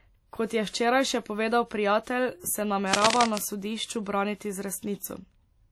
Kot je včeraj še povedal Prijatelj, se namerava na sodišču braniti z resnico.